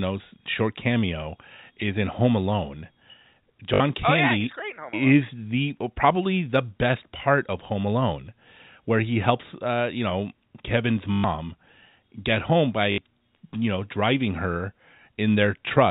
know short cameo is in Home Alone. John Candy oh, yeah, is the probably the best part of Home Alone, where he helps uh, you know Kevin's mom get home by you know driving her in their truck,